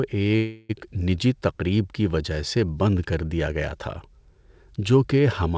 ایک نجی تقریب کی وجہ سے بند کر دیا گیا تھا، جو کہ